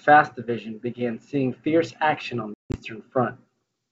Fast Division began seeing fierce action on the Eastern Front.